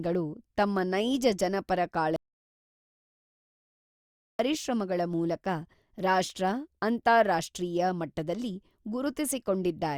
ತಮ್ಮ ನೈಜ ಜನಪರ ಕಾಳಜಿ, ಪರಿಶ್ರಮಗಳ ಮೂಲಕ ರಾಷ್ಟ್ರ, ಅಂತಾರಾಷ್ಟ್ರೀಯ ಮಟ್ಟದಲ್ಲಿ ಗುರುತಿಸಿಕೊಂಡಿದ್ದಾರೆ.